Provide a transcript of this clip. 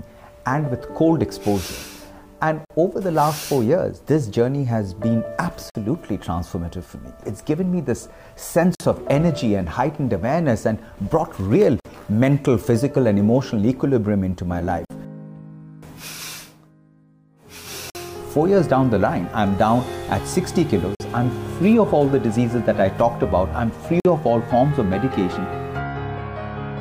and with cold exposure. And over the last four years, this journey has been absolutely transformative for me. It's given me this sense of energy and heightened awareness and brought real mental, physical, and emotional equilibrium into my life. Four years down the line, I'm down at 60 kilos. I'm free of all the diseases that I talked about. I'm free of all forms of medication.